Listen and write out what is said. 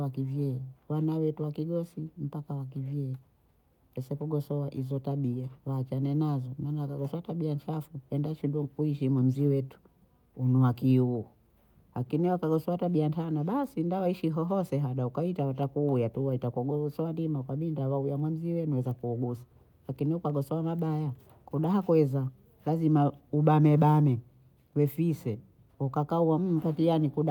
wakivyee wana wetu wakigosi mpaka wa kivyee tusikugosowa hizo tabia waachane nazo maana hizo tabia chafu kwenda shimbo nkuishi mwa mzi wetu hunu hakiyu, lakini akagosowa tabia ntana basi enda waishi wowose hada ukaita utakuya tu watakugosowa ndima kabinda wawauye na mzima wenu waanza kuogosa akini ukagosowa mabaya kudaha kweza lazima ubanebane wefise ukakaa uamue kati ya nikodaka